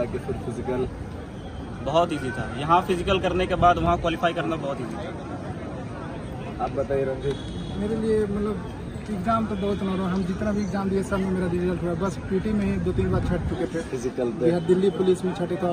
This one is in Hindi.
जाके फिर फिजिकल बहुत ईजी था यहाँ फिजिकल करने के बाद वहाँ क्वालिफाई करना बहुत ईजी था आप बताइए रंजीत मेरे लिए मतलब एग्जाम तो बहुत नॉर्मल हम जितना भी एग्जाम दिए सब में मेरा रिजल्ट हुआ बस पीटी में ही दो तीन बार छट चुके थे फिजिकल बिहार दिल्ली पुलिस में छटे थे और